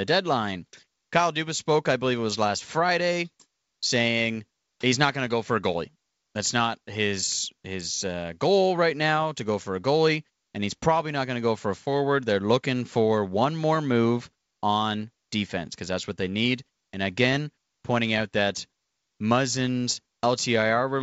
deadline. Kyle Dubas spoke, I believe it was last Friday, saying he's not going to go for a goalie. That's not his his uh, goal right now to go for a goalie, and he's probably not going to go for a forward. They're looking for one more move on defense because that's what they need. And again, pointing out that Muzzin's LTIR